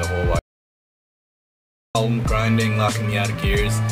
the whole wide problem, grinding, locking me out of gears.